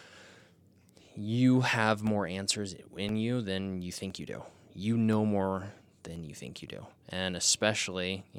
You have more answers in you than you think you do. You know more than you think you do. And especially, you